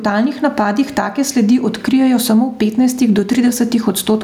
brutalnih napadih take sledi odkrijejo samo v petnajstih do tridesetih odstotkov